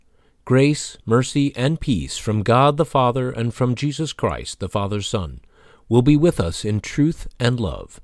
Grace, mercy, and peace from God the Father and from Jesus Christ, the Father's Son, will be with us in truth and love